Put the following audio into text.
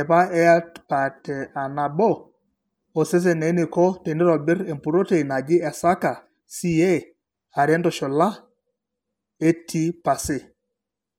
eATPareAnabo osesen eneiko teneitobir empurotein naji eSERCA Ca(are+) ATPase.